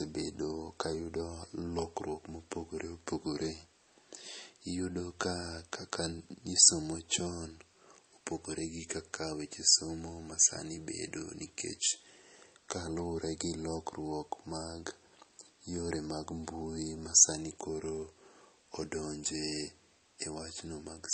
osebedo ka yudo lokruok ma opogore opogore, iyudo ka kaka ne isomo chon opogore gi kaka weche somo masani bedo nikech kaluwore gi lokruok mag yore mag mbui masani koro odonjo e wachno mag